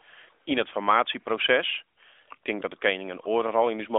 in het formatieproces. Ik denk dat de kening een orenrol in die dus